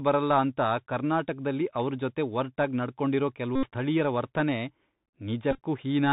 ಬರಲ್ಲ ಅಂತ ಕರ್ನಾಟಕ್ದಲ್ಲಿ ಅವ್ರ್ ಜೊತೆ ಒರ್ಟಾಗ್ ನಡ್ಕೊಂಡಿರೋ ಕೆಲ್ವು ಸ್ಥಳೀಯ್ರ ವರ್ತನೆ ನಿಜಕ್ಕೂ